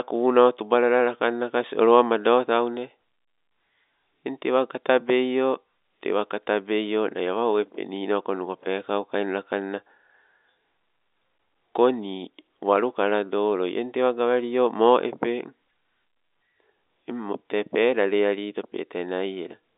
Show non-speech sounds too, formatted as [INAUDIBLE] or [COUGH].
kuno tubalala lakanna kas olowa ma olotaune. Eng tewa katabeio tewa katabeio nai awa owepe ninokonuko peekauka eng lakanna koni walukala doloi eng tewa gawalio mo epeng [HESITATION] tee pelalealitope tee naiela.